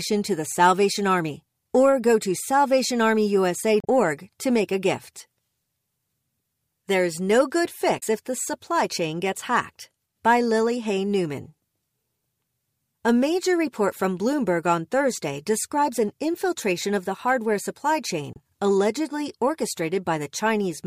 to the Salvation Army, or go to salvationarmyusa.org to make a gift. There's No Good Fix If the Supply Chain Gets Hacked by Lily Hay Newman. A major report from Bloomberg on Thursday describes an infiltration of the hardware supply chain, allegedly orchestrated by the Chinese